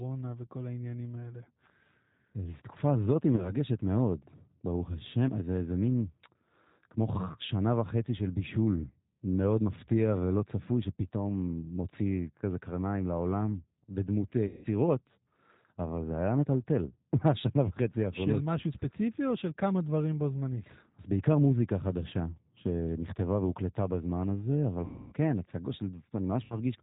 וכל העניינים האלה? אז התקופה הזאת היא מרגשת מאוד, ברוך השם. אז זה איזה מין, כמו שנה וחצי של בישול, מאוד מפתיע ולא צפוי, שפתאום מוציא כזה קרניים לעולם, בדמות אה, יצירות, אבל זה היה מטלטל. השנה וחצי האחרונות. של משהו ספציפי או של כמה דברים בו זמנית? אז בעיקר מוזיקה חדשה, שנכתבה והוקלטה בזמן הזה, אבל כן, הצגות של... אני ממש מרגיש